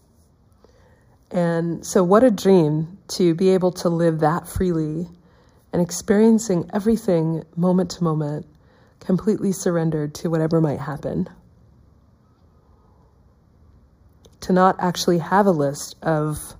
And so, what a dream to be able to live that freely and experiencing everything moment to moment, completely surrendered to whatever might happen. To not actually have a list of